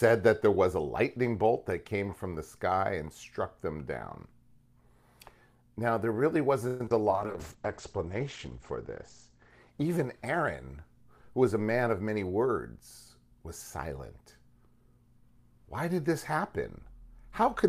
said that there was a lightning bolt that came from the sky and struck them down. Now, there really wasn't a lot of explanation for this. Even Aaron, who was a man of many words, was silent. Why did this happen? How could